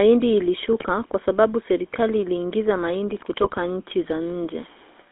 mahindi ulishuka kwa sababu serikali iliagiza mahindi kutoka nchi za nje